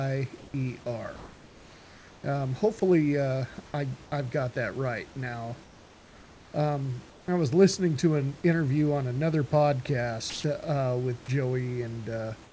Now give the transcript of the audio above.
I E R. Um, hopefully, uh, I I've got that right now. Um, I was listening to an interview on another podcast uh, with Joey, and uh,